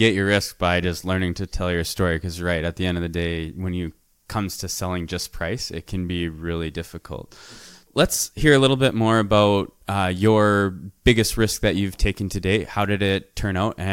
your risk by just learning to tell your story. Because right at the end of the day, when you comes to selling just price, it can be really difficult. Let's hear a little bit more about uh, your biggest risk that you've taken to date. How did it turn out,